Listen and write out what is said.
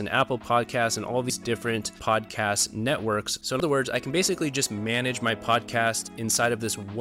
and Apple Podcasts and all these different podcast networks. So, in other words, I can basically just manage my podcast inside of this one